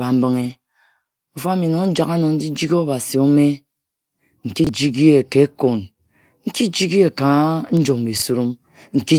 mbhinghe. Ofu abhi nong njak ano nji jigi obazi ome, nki jigi-ye ka ekon. nki jigi-ye ka njom esurum, nki